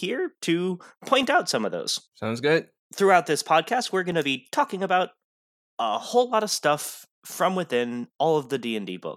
here to point out some of those. Sounds good. Throughout this podcast, we're going to be talking about a whole lot of stuff from within all of the D&D